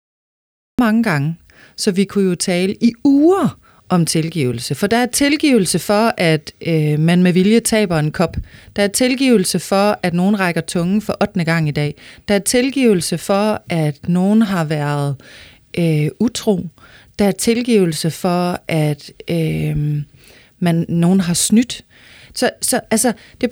mange gange, så vi kunne jo tale i uger om tilgivelse. For der er tilgivelse for, at øh, man med vilje taber en kop. Der er tilgivelse for, at nogen rækker tungen for 8. gang i dag. Der er tilgivelse for, at nogen har været øh, utro. Der er tilgivelse for, at øh, man, nogen har snydt. Så, så altså, det er